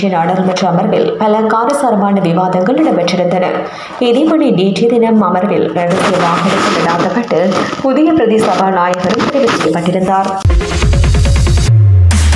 நாடாளுமன்ற அமர்வில் பல காரசாரமான விவாதங்கள் நடைபெற்றிருந்தன இதேபடி நேற்றைய தினம் அமர்வில் ரகசிய வாகனங்கள் நடாத்தப்பட்டு புதிய பிரதி சபாநாயகரும் தெரிவு செய்யப்பட்டிருந்தார்